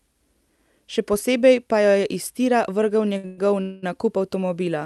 Še posebej pa jo je iz tira vrgel njegov nakup avtomobila.